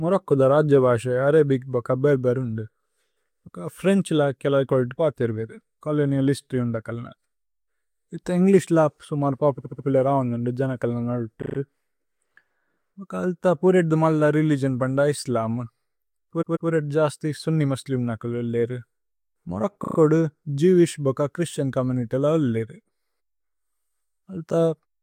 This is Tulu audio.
മോരക്കോ ദ രാജബശു അരബിച് ബോക ബേര്ബേര് ഉന്ദു। ഭോക ഫ്രേന്ഛ്ല കേലജ് കോദിത് പതിര് വേദു, കോലോനിഅലിസ്ത്രി ഉന്ദ കല്ന। ഇത്ത ഏന്ഗ്ലിശ് ലപ് സുമര് പോപുലര് അവന്ഗ് ഉന്ദു, ജന കല്ന നദുതു। ഭോക അല്ത പുരേദ്ദ് മല്ല രേലിഗിഓന് പന്ദ ഇസ്ലമ്। പുരേദ്ദ് ജസ്തി സുന്നി മുസ്ലിമ് നകല് ഉല്ലേദു। മോരക്കോ ദു ജേവിശ് ബോക ഛ്രിസ്തിഅന് ചോമ്മുനിത്യ് ല ഉല്ലേദു। അല്ത